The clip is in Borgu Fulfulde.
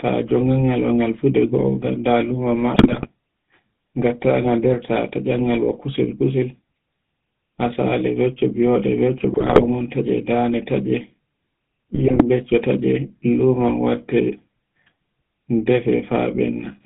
Ta jongi ngal e ngal fude go ngadda lumo maɗa ngattanga nder ta taccal ngal wa kusel-kusel a sali wicca ɓiyoɗe, weccu ɓawongon tacce dande, tacce iyon bacce, tacce nun ngal watte defe faa benda